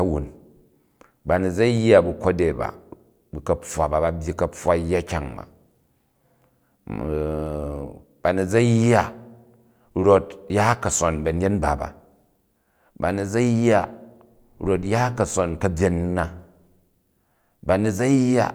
kaweni, bani za̱ yya ba kode ba, bu ka̱pfwa ba, ba byyi kapfwa yya kyang ba. bani za̱ yya rot ya ka̱son ba̱nyet mba ba, ba ni za̱ yya rot ya ka̱son ba̱nyet mba ba, ba ni za̱ yya rot ya ka̱son ka̱byen ma, bani za̱ yya,